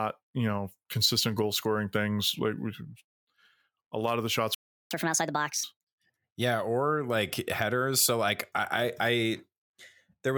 not, you know, consistent goal scoring things. Like we, a lot of the shots were from outside the box. Yeah, or like headers. So like I I, I there